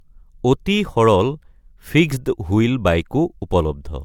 অতি সৰল ফিক্সড-হুইল বাইকো উপলব্ধ।